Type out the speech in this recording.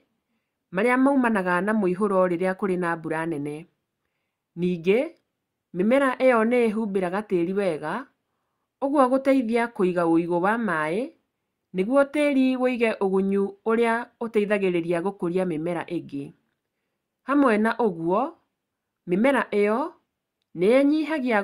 marĩa maumanaga na mũihũro rĩrĩa kũrĩ na mbura nene. Ningĩ mĩmera ĩyo nĩĩhumbĩraga tĩĩri wega, ũgwo gũteithia kũiga ũigũ wa maaĩ nĩgwo tĩĩri wũige ũgunyu ũrĩa ũteithagĩrĩria gũkũria mĩmera ĩngĩ. Hamwe na ũgwo, mĩmera ĩyo nĩĩnyihagia